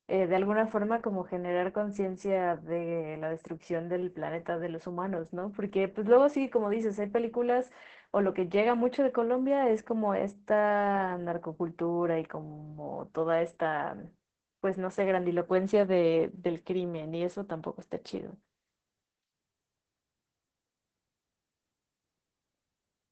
eh, de alguna forma como generar conciencia de la destrucción del planeta de los humanos, ¿no? Porque pues luego sí, como dices, hay películas o lo que llega mucho de Colombia es como esta narcocultura y como toda esta, pues no sé, grandilocuencia de, del crimen y eso tampoco está chido.